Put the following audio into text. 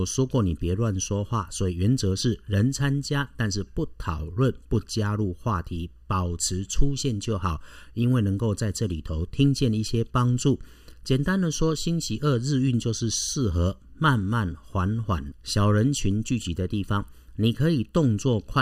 说过，你别乱说话，所以原则是人参加，但是不讨论、不加入话题，保持出现就好，因为能够在这里头听见一些帮助。简单的说，星期二日运就是适合慢慢缓缓、小人群聚集的地方，你可以动作快，